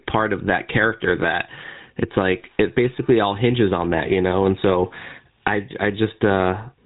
part of that character that it's like it basically all hinges on that. You know, and so I I just uh